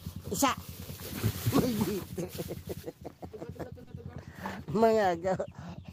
Isa. May dito. Mangagaw.